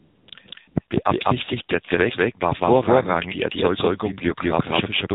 Beabsichtigter Zweck war vorrangig die Erzeugung bibliographischer